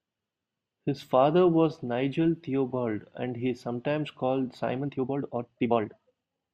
His father was Nigel Theobald, and he is sometimes called Simon Theobald or Tybald.